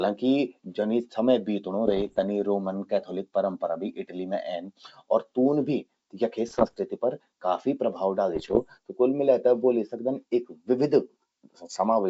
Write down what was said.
हालांकि जनि समय बीतणू रे तनि रोमन कैथोलिक परंपरा भी इटली मां ऐन। और तून भी यखे संस्कृति पर काफी प्रभाव डाली छो। त कुल मिलै ते ब्वोलि सकदन एक विविध समावेशी